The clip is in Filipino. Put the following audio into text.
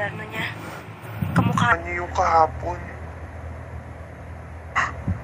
niya. Kamukha niya yung kahapon.